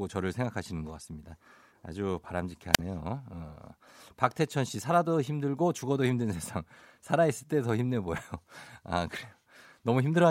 저를 생각하시는 것 같습니다. 아주 바람직하네요. 어. 박태천 씨 살아도 힘들고 죽어도 힘든 세상 살아있을 때 더 힘내 보여요. 아 그래 너무 힘들어하지